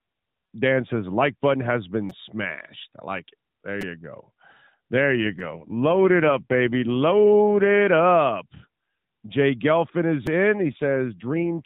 Dan says like button has been smashed. I like it. There you go. There you go. Load it up, baby. Load it up. Jay Gelfin is in. He says, Dream